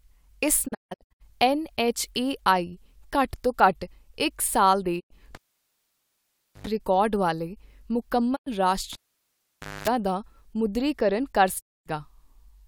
ਇਸ ਨਾਲ N H A I ਘੱਟ ਤੋਂ ਘੱਟ ਇੱਕ ਸਾਲ ਦੇ ਰਿਕਾਰਡ ਵਾਲੇ ਮੁਕੰਮਲ ਰਾਸ਼ਟਰੀ ਦਾ ਮੁਦਰੀ-ਕਰਨ ਕਰ ਸਕੇਗਾ।